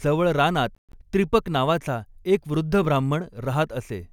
जवळ रानात त्रिपक नावाचा एक वृद्ध ब्राह्मण रहात असे.